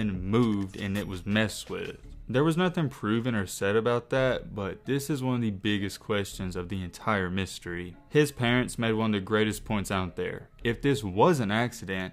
been moved and it was messed with. There was nothing proven or said about that, but this is one of the biggest questions of the entire mystery. His parents made one of the greatest points out there. If this was an accident,